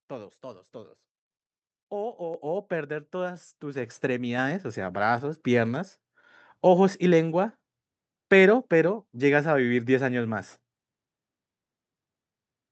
Todos, todos, todos. O, o, o perder todas tus extremidades, o sea, brazos, piernas, ojos y lengua, pero, pero llegas a vivir 10 años más.